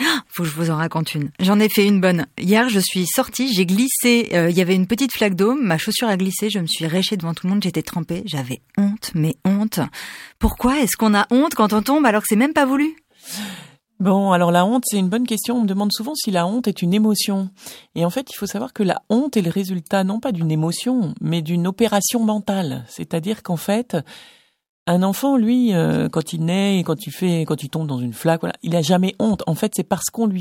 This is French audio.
faut que je vous en raconte une. J'en ai fait une bonne. Hier, je suis sortie, j'ai glissé. Euh, il y avait une petite flaque d'eau, ma chaussure a glissé, je me suis réchée devant tout le monde, j'étais trempée, j'avais honte, mais honte. Pourquoi est-ce qu'on a honte quand on tombe alors que c'est même pas voulu Bon, alors la honte, c'est une bonne question. On me demande souvent si la honte est une émotion. Et en fait, il faut savoir que la honte est le résultat non pas d'une émotion, mais d'une opération mentale. C'est-à-dire qu'en fait, un enfant, lui, euh, quand il naît, et quand il fait, quand il tombe dans une flaque, il n'a jamais honte. En fait, c'est parce qu'on lui